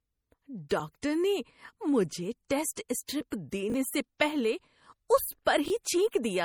Doctor نے مجھے test strip دینے سے پہلے اس پر ہی چھینک دیا۔